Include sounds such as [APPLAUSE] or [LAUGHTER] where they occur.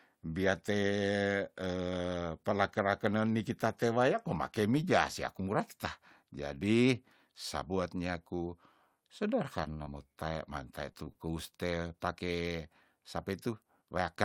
biate [HESITATION] pelakera kenen nikita te waya komakei mija siaku murakta jadi sabuat nyaku sederhana motea mantae tu kous te pake sapa itu wea